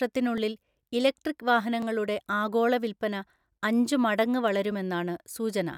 വർഷത്തിനുള്ളിൽ ഇലക്ട്രിക് വാഹനങ്ങളുടെ ആഗോള വിൽപ്പന അഞ്ചു മടങ്ങ് വളരുമെന്നാണ് സൂചന.